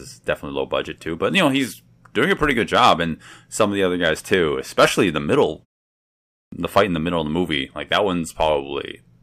is definitely low budget too. But you know he's doing a pretty good job, and some of the other guys too, especially the middle, the fight in the middle of the movie. Like that one's probably